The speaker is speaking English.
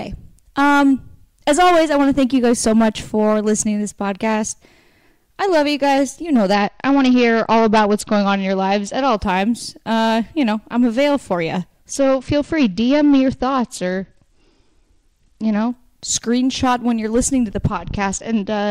Um, as always, I want to thank you guys so much for listening to this podcast. I love you guys. You know that. I want to hear all about what's going on in your lives at all times. Uh, you know, I'm available for you. So feel free DM me your thoughts or you know, screenshot when you're listening to the podcast and uh,